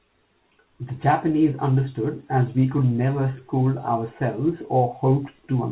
The Japanese understood as we could never school ourselves or hope to